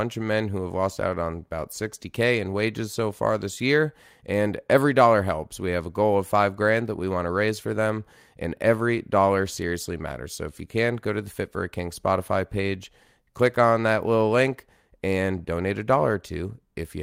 bunch of men who have lost out on about 60K in wages so far this year, and every dollar helps. We have a goal of five grand that we want to raise for them, and every dollar seriously matters. So if you can, go to the Fit for a King Spotify page, click on that little link, and donate a dollar or two if you